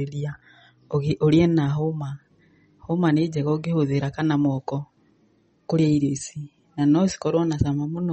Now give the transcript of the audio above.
urie na hũm , hũma nĩ njega ũkĩhũthĩra kana moko, kũrĩa irio ici na no ikorwo na cama mũno,